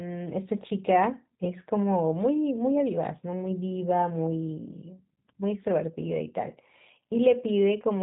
esta chica es como muy, muy avivaz, ¿no? Muy viva, muy, muy extrovertida y tal y le pide como